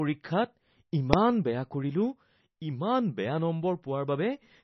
পৰীক্ষাত ইমান বেয়া কৰিলোঁ। ইমান বেয়া নম্বৰ পোৱাৰ বাবে